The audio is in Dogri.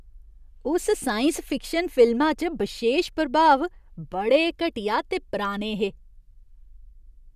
उस साइंस फिक्शन फिल्मा च बशेश प्रभाव बड़े घटिया ते पराने हे।